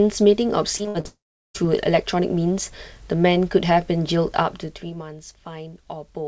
transmitting obscene material through electronic means the man could have been jailed up to three months fined or